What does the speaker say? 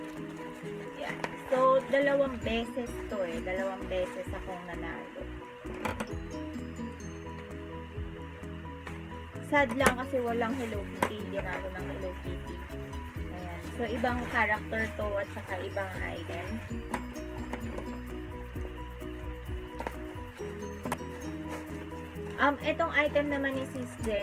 yeah. So, dalawang beses to eh. Dalawang beses akong nanalo. Sad lang kasi walang Hello Kitty. Hindi nanalo ng Hello Kitty. Ayan. So, ibang character to at saka ibang item. Um, itong item naman ni Sis